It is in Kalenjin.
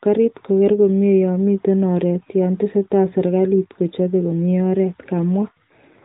garit koker komie yomiten oret yon tesetai serkalit kochobe komie oret ,kamwa.